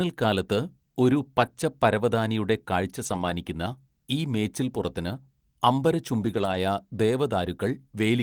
വേനൽക്കാലത്ത് ഒരു പച്ച പരവതാനിയുടെ കാഴ്ച സമ്മാനിക്കുന്ന ഈ മേച്ചിൽപ്പുറത്തിന് അംബരചുംബികളായ ദേവദാരുക്കൾ വേലി